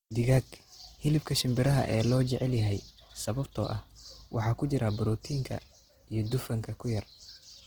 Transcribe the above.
Digaag: Hilibka shimbiraha ee loo jecel yahay sababtoo ah waxa ku jira borotiinka iyo dufanka ku yar.